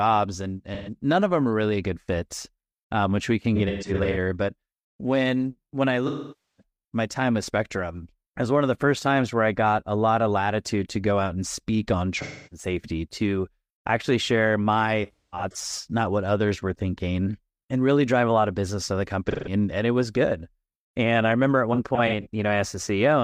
jobs, and and none of them were really a good fit um, which we can get into later. But when when I looked my time with Spectrum, it was one of the first times where I got a lot of latitude to go out and speak on trust safety, to actually share my thoughts, not what others were thinking, and really drive a lot of business to the company. And and it was good. And I remember at one point, you know, I asked the CEO